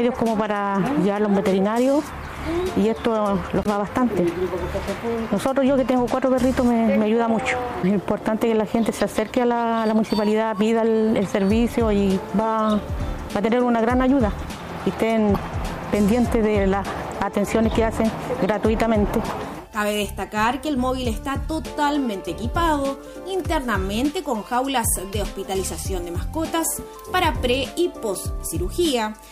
medios como para llevar a los veterinarios y esto los salva bastante. Nosotros, yo que tengo cuatro perritos, me, ayuda mucho. Es importante que la gente se acerque a la, municipalidad, pida el, servicio y va, a tener una gran ayuda. Y estén pendientes de las atenciones que hacen gratuitamente. Cabe destacar que el móvil está totalmente equipado internamente con jaulas de hospitalización de mascotas para pre y post cirugía,